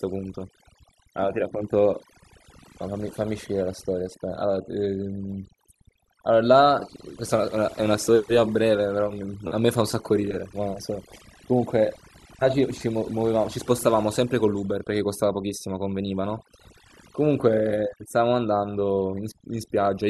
punto. Allora, ti racconto No, fammi, fammi scegliere la storia, aspetta. Allora, ehm, allora, là, questa è una, è una storia breve, però mi- a me fa un sacco ridere, ma non so. Comunque, là ci, ci mu- muovevamo- ci spostavamo sempre con l'Uber perché costava pochissimo, conveniva, no? Comunque, stavamo andando in, in spiaggia,